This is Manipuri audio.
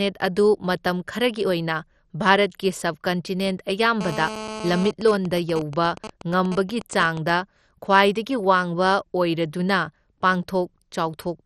ꯑꯗꯨ ꯃꯇꯝ ꯈꯔꯒꯤ ꯑꯣꯏꯅ ꯚꯥꯔꯠꯀꯤ ꯁꯕꯀꯟꯇꯤꯅꯦꯟꯠ ꯑꯌꯥꯝꯕꯗ ꯂꯝꯃꯤꯠꯂꯣꯟꯗ ꯌꯧꯕ ꯉꯝꯕꯒꯤ ꯆꯥꯡꯗ ꯈ꯭ꯋꯥꯏꯗꯒꯤ ꯋꯥꯡꯕ ꯑꯣꯏꯔꯗꯨꯅ ꯄꯥꯛꯊꯣꯛ ꯆꯥꯎꯊꯣꯛꯄ